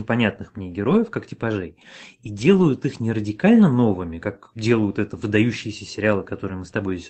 понятных мне героев, как типажей, и делают их не радикально новыми, как делают это выдающиеся сериалы, которые мы с тобой здесь